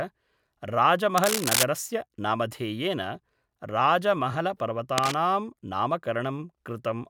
राजमहल्नगरस्य नामधेयेन राजमहलपर्वतानां नामकरणं कृतम्